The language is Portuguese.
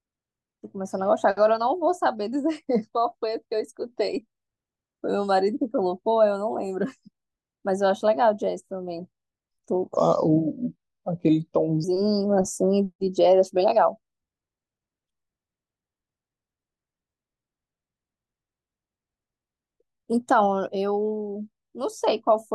Tô começando a gostar. Agora eu não vou saber dizer qual foi a que eu escutei. Foi meu marido que colocou, eu não lembro. Mas eu acho legal jazz também. Tô, a- o, aquele tomzinho, assim, de jazz, acho bem legal. Então, eu não sei qual